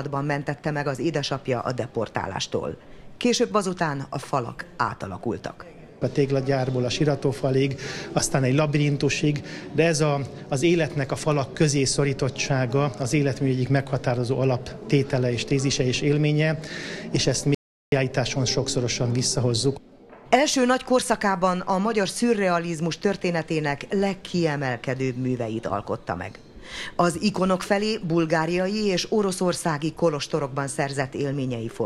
mentette meg az édesapja a deportálástól. Később azután a falak átalakultak a téglagyárból a siratófalig, aztán egy labirintusig, de ez a, az életnek a falak közé szorítottsága az életmű egyik meghatározó alaptétele és tézise és élménye, és ezt mi kiállításon sokszorosan visszahozzuk. Első nagy korszakában a magyar szürrealizmus történetének legkiemelkedőbb műveit alkotta meg. Az ikonok felé bulgáriai és oroszországi kolostorokban szerzett élményei